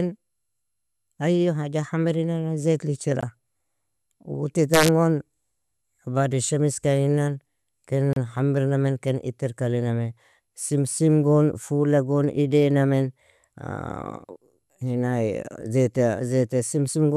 ken ayyo haja hamrinana zaitli ichira. Uoti tangon Abad elshamiska innan ken hamrinamen ken itirka alinamen. Simsim gon, fula gon idenamn, zait alsimsim